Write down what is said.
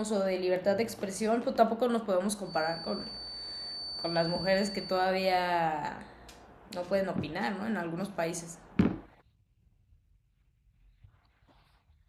o de libertad de expresión, pues tampoco nos podemos comparar con, con las mujeres que todavía no pueden opinar, ¿no? En algunos países.